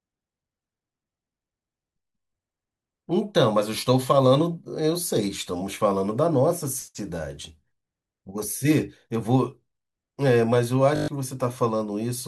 Então, mas eu estou falando, eu sei, estamos falando da nossa cidade. Você, eu vou. É, mas eu acho que você está falando isso